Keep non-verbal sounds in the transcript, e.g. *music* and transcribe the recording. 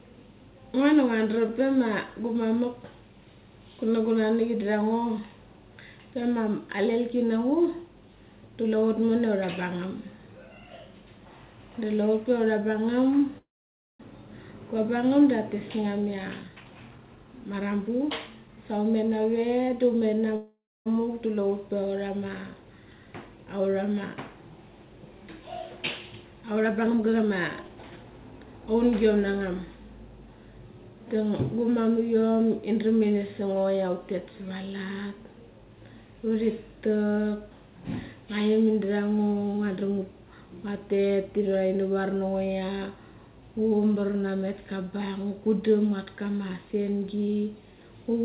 Ngo da nguadram pe ma gumamak, kana gunanak i dat ango pe ma alelki nango da chule ut moni we utha bangam. Da gua bangam da tha thes ngam ia marambu, *noise* sa ut met na we du umet namuk du chule ut pe uthama, authama. autha bangam cha cham ma ungiom na ngam. Da gumamak iom indram ini su ngo ia utet savat alat, da uritak. Nga iom idat ango ngua tet, ini var na ngo ia ngu chumar namet ka bang, kudam da nguat kama sengi da ngu